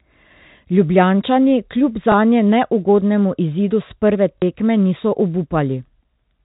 Ljubljančani kljub zanje neugodnemu izidu s prve tekme niso obupali.